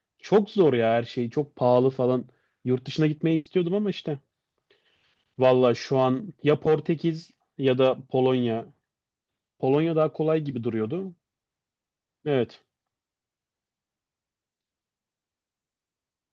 çok zor ya her şey. Çok pahalı falan. Yurt dışına gitmeyi istiyordum ama işte. Valla şu an ya Portekiz ya da Polonya. Polonya daha kolay gibi duruyordu. Evet.